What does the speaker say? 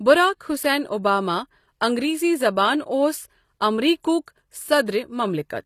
Barack Hussein Obama اَنٖگرَیزی زَبانَ اوس اَمریکُہک صَدرِ مَملِکَت۔